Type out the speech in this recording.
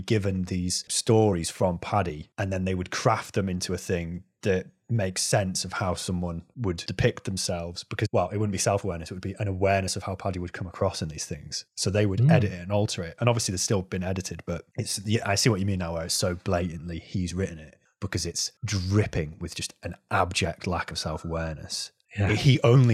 given these stories from Paddy and then they would craft them into a thing that make sense of how someone would depict themselves because, well, it wouldn't be self awareness, it would be an awareness of how Paddy would come across in these things. So they would mm. edit it and alter it. And obviously, they've still been edited, but it's, I see what you mean now, where it's so blatantly he's written it because it's dripping with just an abject lack of self awareness. Yeah. He only